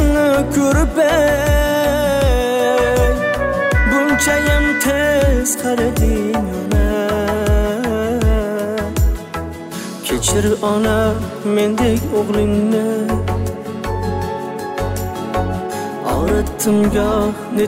ko'rib bunchayam tez qarading ona kechir ona mendek o'g'lingni Yaritdim goh